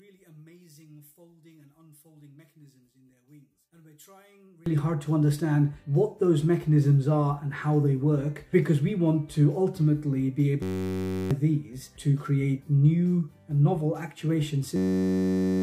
really amazing folding and unfolding mechanisms in their wings. And we're trying really hard to understand what those mechanisms are and how they work because we want to ultimately be able these to create new and novel actuation